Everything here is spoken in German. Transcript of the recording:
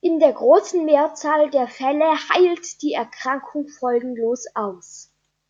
In der großen Mehrzahl der Fälle heilt die Erkrankung folgenlos aus.